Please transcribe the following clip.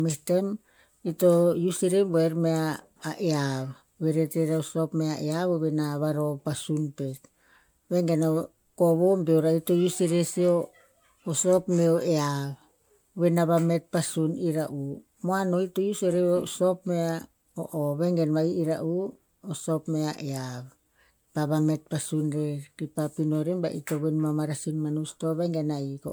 meh tem, ito ius irebuer mea, a eav. Veret rer o sop mea eav oven na varov pasun pet. Vegen o kovo beor ra'ih to ius irer si o, o sop meo eav. Ven na vamet pasun ira'u. Moan no ito ius o irer o sop mea, o ov vege va'ih ira'u. O sop, mea iav pa vamet pasun rer. Kipa pino rer ba ir to voen ma o marasin manu stoa ive gen ahik, o